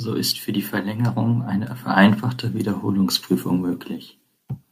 so ist für die Verlängerung eine vereinfachte Wiederholungsprüfung möglich.